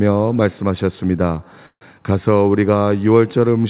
보내며 말씀하셨습니다. 가서 우리가 유월절